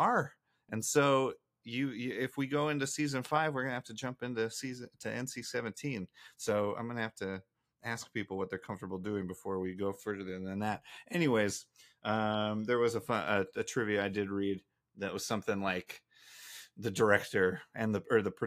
R. And so you, you if we go into season five, we're gonna have to jump into season to NC seventeen. So I'm gonna have to ask people what they're comfortable doing before we go further than that. Anyways, um, there was a, fun, a, a trivia I did read that was something like the director and the or the